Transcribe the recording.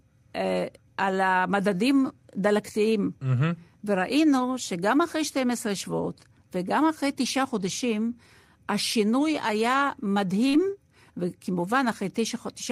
אה, על המדדים דלקתיים. Mm-hmm. וראינו שגם אחרי 12 שבועות וגם אחרי תשעה חודשים, השינוי היה מדהים, וכמובן אחרי תשע, תשעה